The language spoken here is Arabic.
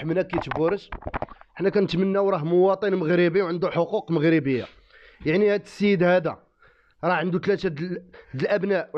والحمنه كيتبورس حنا كنتمناو راه مواطن مغربي وعنده حقوق مغربيه يعني هذا السيد هذا راه عنده ثلاثه دل... الابناء